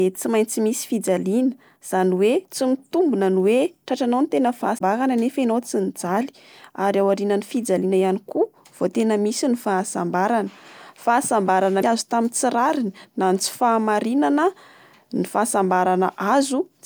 tsy maintsy misy fijaliana izany hoe tsy mitombina ny hoe tratranao ny tena fahasambarana nefa enao tsy nijaly. Ary aorinan'ny fijaliana ihany koa vao tena misy ny fahasambarana. Fahasambarana azo tamin'ny tsy rariny na ny tsy fahamarinana ny fahasambarana azo